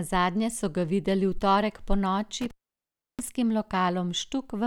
Nazadnje so ga videli v torek ponoči gostinskim lokalom Štuk